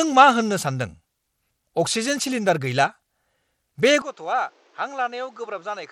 मा होन्नो सानदों? अक्सिजेन सिलिन्डार गैला! बे गथ'आ हां लानायाव गोब्राब जानायखौ